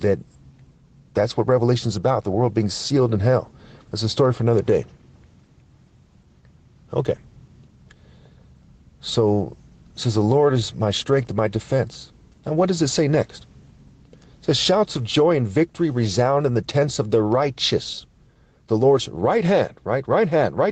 that that's what Revelation is about the world being sealed in hell. That's a story for another day. Okay. So says the Lord is my strength and my defense. Now what does it say next? It says shouts of joy and victory resound in the tents of the righteous the Lord's right hand, right, right hand,